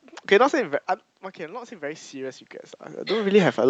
okay not say very okay I'm not say very serious regrets lah I don't really have a